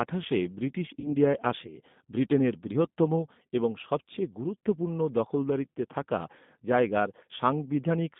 আঠাশে ব্রিটিশ ইন্ডিয়ায় আসে, ব্রিটেনের বৃহত্তম এবং সবচেয়ে গুরুত্বপূর্ণ দখলদারিত্বে থাকা জায়গার সাংবিধানিক